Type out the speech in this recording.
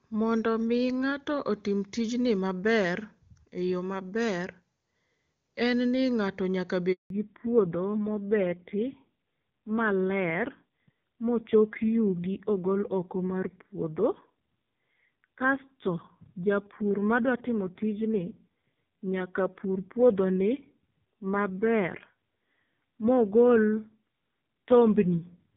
Mondo mi ng'ato otim tijni maber eyo maber en ni ng'ato nyaka bedgi puodho mobeti maler mochok yugi ogol oko mar puodho. Kasto japur madwa timo tijni nyaka pur puodhoni maber mogol tombni